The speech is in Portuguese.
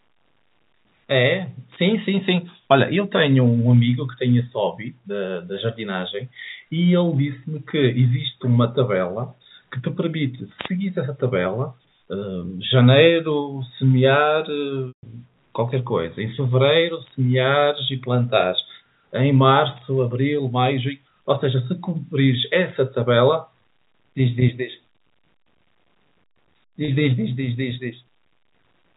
É, sim, sim, sim. Olha, eu tenho um amigo que tem esse hobby da, da jardinagem e ele disse-me que existe uma tabela que te permite, se seguires essa tabela, eh, janeiro, semear, eh, qualquer coisa. Em fevereiro, semeares e plantares. Em março, abril, maio, junho. Ou seja, se cumprires essa tabela, diz, diz, diz, diz, diz, diz, diz, diz, diz.